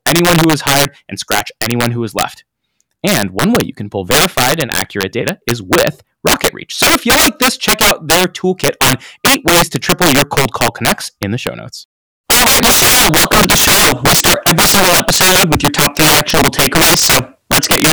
anyone who was hired, and scratch anyone who was left. And one way you can pull verified and accurate data is with Rocket Reach. So if you like this, check out their toolkit on eight ways to triple your cold call connects in the show notes. All right, Michelle, welcome to the show. We start every single episode with your top three actionable takeaways. So let's get your